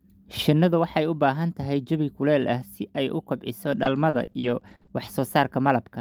Shinnidu waxay u baahan tahay jawi kuleyl ah si ay u kobciso dhalmada iyo wax soo saarka malabka.